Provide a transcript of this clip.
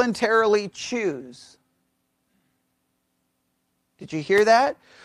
voluntarily choose. Did you hear that?